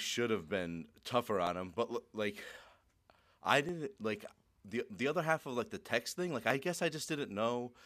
should have been tougher on him. But like, I didn't like the the other half of like the text thing. Like, I guess I just didn't know.